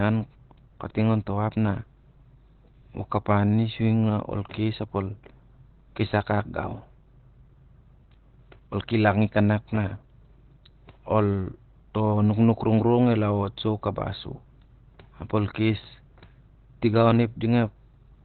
iaan kating onto ap na u kayoa ni, ol kes ap olkes akak gau ol kilangi kanak na ol, to nuknuk rongrong el aut sou kabas u ol kes tingau odi ding a